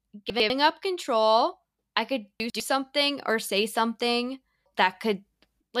giving up control. I could do something or say something that could